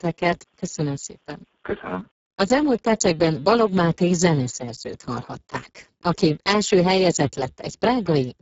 Köszönöm szépen. Köszönöm. Az elmúlt percekben Balog Máté zeneszerzőt hallhatták, aki első helyezett lett egy prágai